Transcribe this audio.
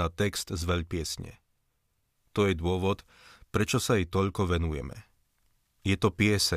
text z veľpiesne. To je dôvod, prečo sa jej toľko venujeme. Je to pieseň,